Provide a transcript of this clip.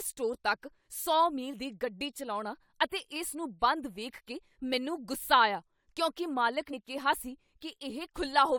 store ਤੱਕ ਸੌ ਮੀਲ ਦੀ ਗੱਡੀ ਚੱਲਾਉਣਾ ਅਤੇ ਇਸ ਨੂੰ ਬੰਦ ਵੇਖ ਕੇ ਮੈਨੂੰ ਗੁੱਸਾ ਆਇਆ ਕਿਉਂਕਿ ਮਾਲਕ ਨੇ ਕਿਹਾ ਸੀ ਕੀ ਇਹ ਖੁੱਲ੍ਹਾ